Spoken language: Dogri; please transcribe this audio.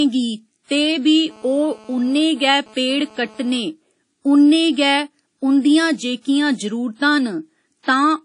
गी ते भी ओह् उन्ने गै पेड़ कट्टने उन्ने गै उं'दियां जेह्कियां जरूरतां न तां